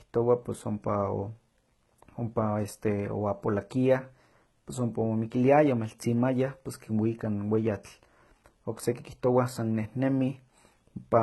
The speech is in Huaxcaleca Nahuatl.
kihtowa pos ompa o- ompa- este oapolakiah, pos ompa omomikiliayah, omeltzimayah, pues kinwika n weyatl, okseki kihtowah san nehnemih, ompa